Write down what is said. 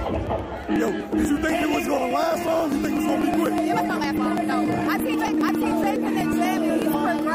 Yo, did you think it was going to last long? You think it was going to be quick? It was